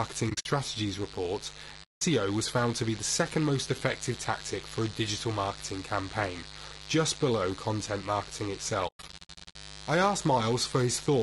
Marketing Strategies report, SEO was found to be the second most effective tactic for a digital marketing campaign, just below content marketing itself. I asked Myles for his